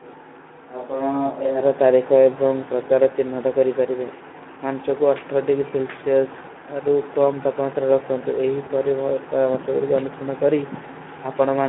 ଅପନା ଯହାଁ ତାରେଖା ଏବଂଗ ପ୍ରକାରା ଚିନନାଟା କରୀବେ। ମାଂସୋ କୁ ଅଟ୍ରା ଡିଗର ସିଲ୍ସ୍ଯାସ ଅଡୂ କୌଂତା ପାତର ରଖାଁତୁ ଯହୀ ପରିଵାର୍ଯା ମାଂସୋ କୁ ଲେବର କରୀ ଅପନା